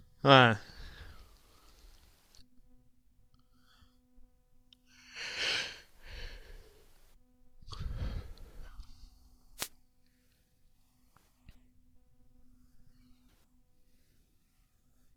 Eh,